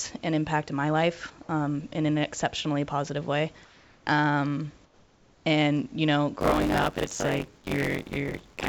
and impact in my life um, in an exceptionally positive way. Um, and you know, growing up, it's like you're you're kind